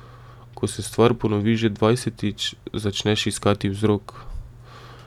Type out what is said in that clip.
Ko se stvar ponovi že dvajsetič, začneš iskati vzrok.